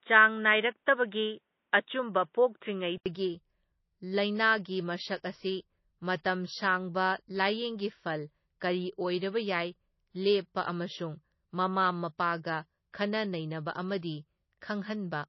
ꯆꯥꯡ ꯅꯥꯢꯔꯛꯇꯕꯒꯤ ꯑꯆꯨꯝꯕ ꯄꯣꯛꯇ꯭ꯔꯤꯉꯩꯗꯒꯤ ꯂꯥꯢꯅꯥꯒꯤ ꯃꯁꯛ ꯑꯁꯤ ꯃꯇꯝ ꯁꯥꯡꯕ ꯂꯥꯌꯦꯡꯒꯤ ꯐꯜ ꯀꯔꯤ ꯑꯣꯢꯔꯕꯌꯥꯢ ꯂꯦꯞꯄ ꯑꯃꯁꯨꯡ ꯃꯃꯥ ꯃꯄꯥꯒ ꯈꯟꯅ ꯅꯩꯅꯕ ꯑꯃꯗꯤ ꯈꯪꯍꯟꯕ